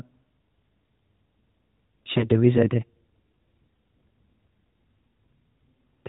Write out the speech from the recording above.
šendiwiš adi